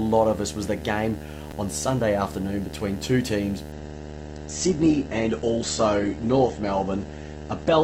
lot of us was the game on Sunday afternoon between two teams, Sydney and also North Melbourne. A belter